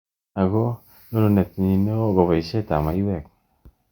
Ako nyonunet nyii ne ooh ko baishet ab maywek.